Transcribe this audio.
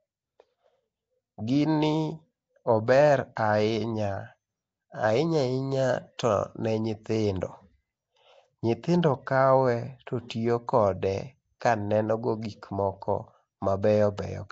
gini ober ahinya, ahinya ahinya to ne nyithindo, nyithindo kawe to tiyo kode ka neno godo gik ma beyo beyo